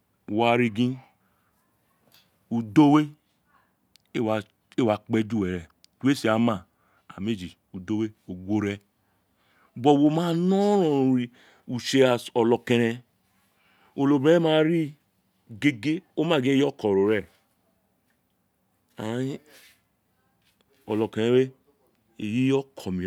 wa re gin udo we ee wa kpe ju were di uwo ee si wa ma aghaan meji ven we o gi wo reen wo ma ne oron ron utse onokeren onobiren ma ri gen gin o ina gin, eyi oko oni ren ai in onokeren we eyi oko mi